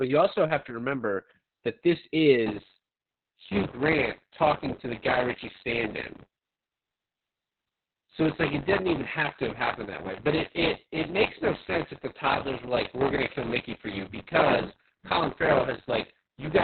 But you also have to remember that this is Hugh Grant talking to the Guy Ritchie stand in. So it's like it didn't even have to have happened that way. But it it it makes no sense if the toddlers were like, "We're gonna kill Mickey for you," because Colin Farrell has like, "You